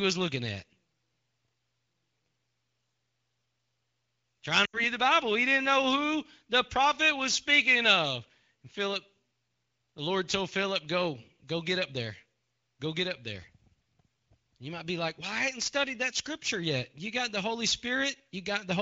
was looking at. Trying the Bible, he didn't know who the prophet was speaking of. And Philip, the Lord told Philip, Go, go get up there. Go get up there. You might be like, Well, I hadn't studied that scripture yet. You got the Holy Spirit, you got the